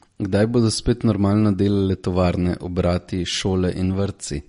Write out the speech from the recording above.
Kdaj bodo spet normalno delale tovarne, obrati, šole in vrtci?